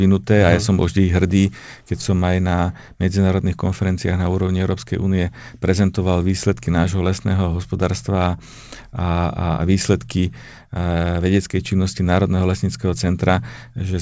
rozvinuté a ja mhm. som vždy hrdý, keď som aj na medzinárodných konferenciách na úrovni Európskej únie prezentoval výsledky nášho lesného hospodárstva a, a výsledky e, vedeckej činnosti Národného lesnického centra, že